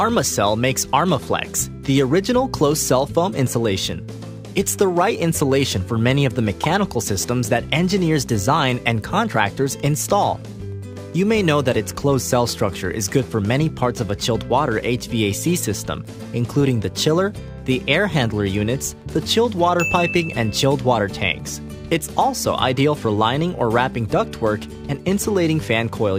Armacell makes Armaflex, the original closed cell foam insulation. It's the right insulation for many of the mechanical systems that engineers design and contractors install. You may know that its closed cell structure is good for many parts of a chilled water HVAC system, including the chiller, the air handler units, the chilled water piping, and chilled water tanks. It's also ideal for lining or wrapping ductwork and insulating fan coil